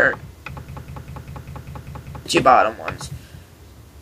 dirt. two bottom ones.